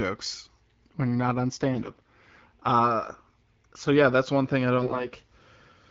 jokes when you're not on stand up. Uh, so yeah, that's one thing I don't like.